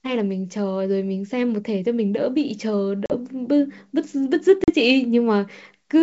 hay là mình chờ rồi mình xem một thể cho mình đỡ bị chờ đỡ bứt bứt bứt rứt thế chị nhưng mà cứ